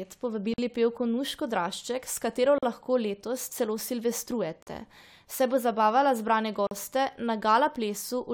povabili pevko Nuško Drašček, s katero lahko letos celo silvestrujete, saj bo zabavala zbrane goste na gala plesu